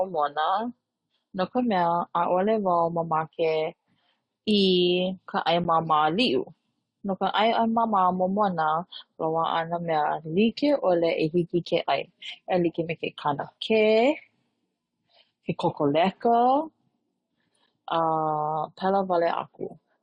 momana no ka mea ʻaʻole wau mamake i ka meaʻono liʻu. no ka mea ʻai momona loaʻa na mea likeʻole i hiki ke ʻai e like me ka kaneka, kokoleka a pela wale aku.